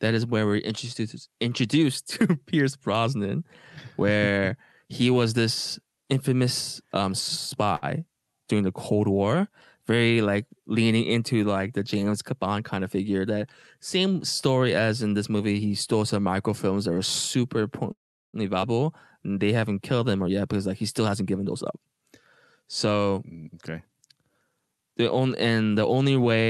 That is where we're introduced to, introduced to Pierce Brosnan, where he was this infamous um, spy during the Cold War, very like leaning into like the James Bond kind of figure. That same story as in this movie, he stole some microfilms that were super importantly valuable, and they haven't killed him or yet because like he still hasn't given those up. So mm, okay, the only and the only way